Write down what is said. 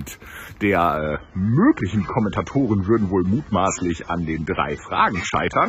der äh, möglichen Kommentatoren würden wohl mutmaßlich an den drei Fragen scheitern,